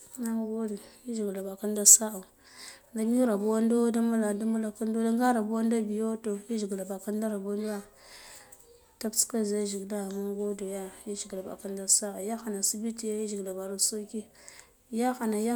nagode yijgila bakinda sazo ng ndagik rabo indo de mina du mana nde nga rabobi ƙinda biyo yaygila ba bakanda rabo be tabta ka zi yajgila mungo de ya yajgila ɓaƙindo sa'a yakhana asibitiye yajgila ɓaru soki yakhana